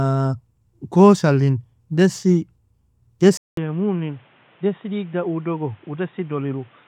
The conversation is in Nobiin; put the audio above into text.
kosa lin, desi, desi lemun lin, desi digda udogo u desi dolilu